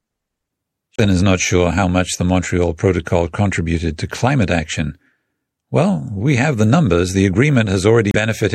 Shanklin is not sure how much the Montreal Protocol contributed to climate action. Well, we have the numbers. The agreement has already benefited